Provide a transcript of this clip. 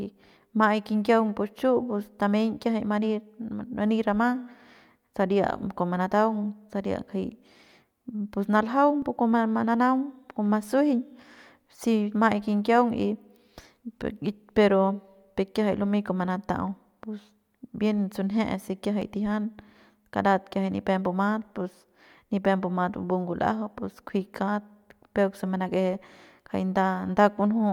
ma'ai kinyiaung pus chu pus tameiñ kiajay many many rama saria kua manataung saria ngajay naljaung pu kua mananaung kua masuejeiñ si ma'ai kinyiaung y y pero kiajay jay lumey kua manatau pus bien sunje se kiajay tijian karat kiajay nipep mbumat pus nipep mbumat mbubu ngul'ajau pus kujui kat peuk se manakeje jay nda nda kunju